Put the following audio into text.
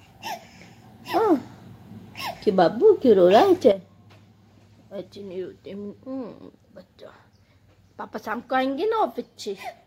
हाँ कि बाबू क्यों रो रहा है चाहे अच्छे नहीं रोते हम्म, बच्चा पापा शाम को आएंगे ना ऑफिस से